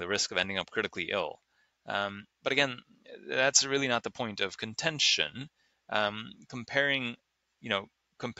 the risk of ending up critically ill. Um, but again, that's really not the point of contention. Um, comparing, you know, comparing